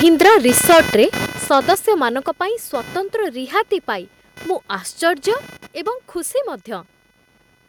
ମହିନ୍ଦ୍ରା ରିସର୍ଟରେ ସଦସ୍ୟମାନଙ୍କ ପାଇଁ ସ୍ୱତନ୍ତ୍ର ରିହାତି ପାଇ ମୁଁ ଆଶ୍ଚର୍ଯ୍ୟ ଏବଂ ଖୁସି ମଧ୍ୟ!